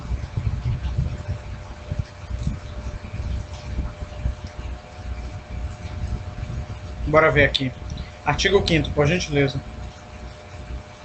Bora ver aqui. Artigo 5 por gentileza.